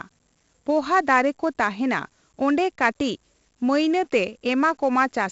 ᱿ᱯᱚᱦᱟ ᱫᱟᱨᱮ ᱠᱚ ᱛᱟᱸᱦᱮᱱᱟ ᱚᱱᱰᱮ ᱠᱟᱴᱤᱪ ᱢᱟᱹᱭᱱᱟᱹ ᱛᱮ ᱮᱢᱟ ᱠᱚᱢᱟ